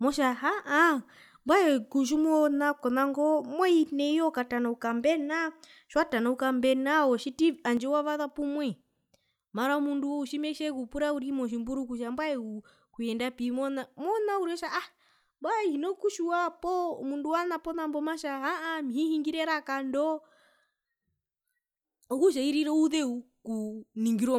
motja haa aaa mbwae tjimona kona ngo moi nai akatanauka mbena tjiwatanauka otjitivi handje wavasa pumoi mara omundu tjime tjimekupura uriri motjimburu mona uriri otja mbwae hina kutjiwa poo mundu wahaama pona mbo matja aa ami hihingire eraka ndo okutja irira ouzeu okuningira